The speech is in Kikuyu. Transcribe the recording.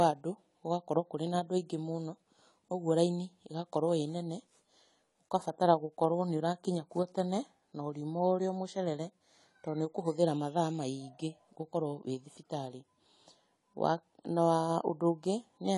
wa andũ, gũgakorwo kũrĩ na andũ aingĩ mũno, ũgwo raini ĩgakorwo ĩ nene , ũkabatara gũkorwo nĩ ũrakinya kuo tene no ũrĩuma ũrĩo mũcerere tondũ nĩ ũkũhũthĩra mathaa maingĩ gũkorwo wĩ thibitari. Ũndũ ũngĩ nĩ